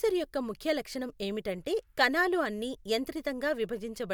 యొక్క ముఖ్య లక్షణం ఏమిటంటే కణాలు అన్నీ యంత్రితంగా విభజించబడతాయి